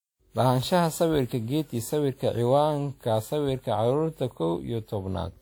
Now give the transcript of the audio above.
Lahaanshaha sawirka Getty sawirka ciwanka sawirka Carruurta kow iyo tobnaad.